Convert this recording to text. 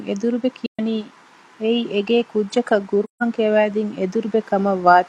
އެދުރުބެ ކިޔަނީ އެއީ އެގޭ ކުއްޖަކަށް ޤުރްއާން ކިޔަވައިދިން އެދުރުބެ ކަމަށް ވާތީ